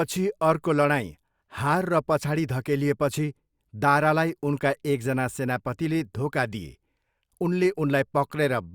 अर्को लडाइँ, हार र पछाडि धकेलिएपछि दारालाई उनका एकजना सेनापतिले धोका दिए, उनले उनलाई पक्रेर